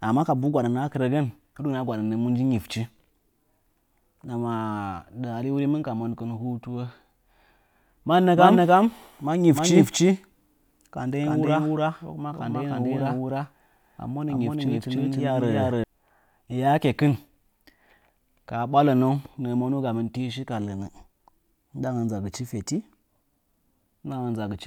amma kabu monin akɨ, huɗgɨnə a gwaɗənə mu nji nyifchi? Ndama dɨ hari wuri hɨmɨn kai monkɨn hutuwo. Mannə kam, ma nyifchi ka ndənyi wura ko kuma ka ndəinə wura, a mɨ, monə nyifchi, hɨchi nɨ niya rə yakekin a bwa lənəngu nə'ə manuugamɨn tɨ shi ka lənə. Ndɨɗangən nzagɨchi feti, ndɨɗangən nzagɨchi